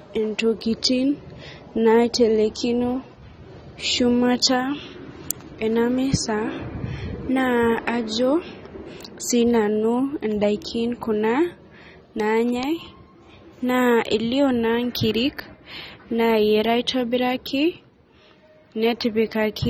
entokitini naitelekino shumata enamisa na ajo na sinanu ndakini kuna nanyae na elio na nkirik nayiara aitobiraki netipikaki